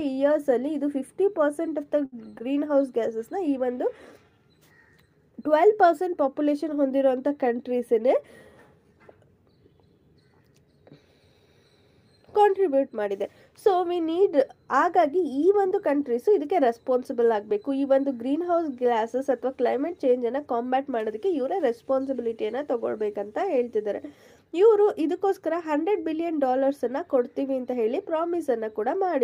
years ಗ್ಯಾಸಸ್ಸಲ್ಲಿ ಇದು fifty percent of the green house ಗ್ಯಾಸಸ್ನ ಈ ಒಂದು ಟ್ವೆಲ್ ಪರ್ಸೆಂಟ್ ಪಾಪ್ಯುಲೇಷನ್ ಹೊಂದಿರುವಂಥ ಕಂಟ್ರೀಸೇ ಕಾಂಟ್ರಿಬ್ಯೂಟ್ ಮಾಡಿದೆ ಸೊ ವಿ ನೀಡ್ ಹಾಗಾಗಿ ಈ ಒಂದು ಕಂಟ್ರೀಸು ಇದಕ್ಕೆ ರೆಸ್ಪಾನ್ಸಿಬಲ್ ಆಗಬೇಕು ಈ ಒಂದು ಗ್ರೀನ್ ಹೌಸ್ ಗ್ಲಾಸಸ್ ಅಥವಾ ಕ್ಲೈಮೇಟ್ ಚೇಂಜನ್ನು ಕಾಂಬ್ಯಾಟ್ ಮಾಡೋದಕ್ಕೆ ಇವರೇ ರೆಸ್ಪಾನ್ಸಿಬಿಲಿಟಿಯನ್ನು ತೊಗೊಳ್ಬೇಕಂತ ಹೇಳ್ತಿದ್ದಾರೆ ಇವರು ಇದಕ್ಕೋಸ್ಕರ ಹಂಡ್ರೆಡ್ ಬಿಲಿಯನ್ ಡಾಲರ್ಸನ್ನು ಕೊಡ್ತೀವಿ ಅಂತ ಹೇಳಿ ಪ್ರಾಮಿಸನ್ನು ಕೂಡ